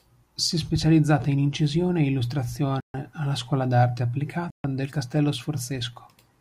Si è specializzata in Incisione e Illustrazione alla Scuola d'Arte Applicata del Castello Sforzesco.